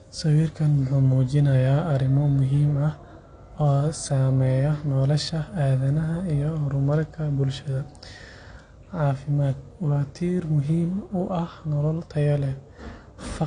Sawirkan wuxuu muujinayaa arrimo muhiim ah oo saameeya nolosha aadanaha iyo horumarka bulshada. HEALTH caafimaad waa tiir muhiim u ah nolol tayo leh. POVERTY